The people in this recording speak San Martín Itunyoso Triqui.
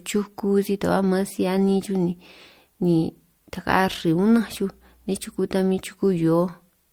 chuku si ta ba maan si niin chuj ni, ni ta karri unanj chuj nej chuku ta min chuku hio,